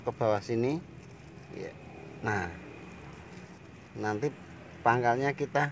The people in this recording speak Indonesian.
ke bawah sini iya. nah nanti pangkalnya kita